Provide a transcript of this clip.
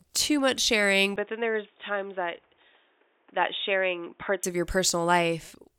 too much sharing, but then there's times that that sharing parts of your personal life